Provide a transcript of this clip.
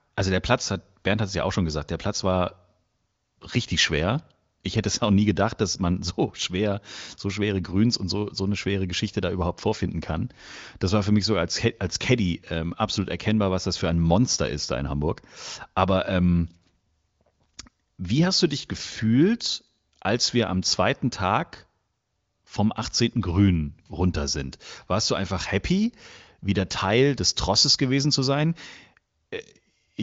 also der Platz hat, Bernd hat es ja auch schon gesagt, der Platz war richtig schwer. Ich hätte es auch nie gedacht, dass man so schwer, so schwere Grüns und so, so eine schwere Geschichte da überhaupt vorfinden kann. Das war für mich so als, als Caddy ähm, absolut erkennbar, was das für ein Monster ist da in Hamburg. Aber ähm, wie hast du dich gefühlt, als wir am zweiten Tag vom 18. Grün runter sind? Warst du einfach happy? wieder Teil des Trosses gewesen zu sein. Äh, ich